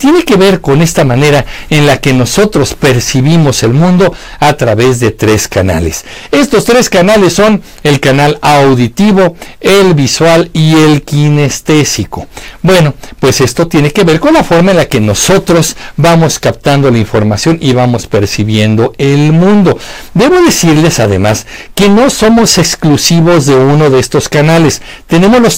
tiene que ver con esta manera en la que nosotros percibimos el mundo a través de tres canales. Estos tres canales son el canal auditivo, el visual y el kinestésico. Bueno, pues esto tiene que ver con la forma en la que nosotros vamos captando la información y vamos percibiendo el mundo. Debo decirles además que no somos exclusivos de uno de estos canales. Tenemos los